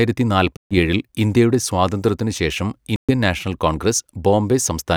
തൊള്ളായിരത്തി നാല്പത്തിഏഴിൽ ഇന്ത്യയുടെ സ്വാതന്ത്ര്യത്തിനു ശേഷം ഇന്ത്യൻ നാഷണൽ കോൺഗ്രസ്, ബോംബെ സംസ്ഥാനം